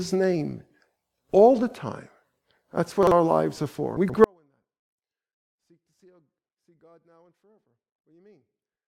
name all the time. That's what our lives are for. We grow